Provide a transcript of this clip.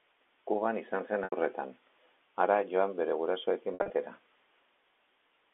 Kuban izan zen haurretan, hara joan bere gurasoekin batera.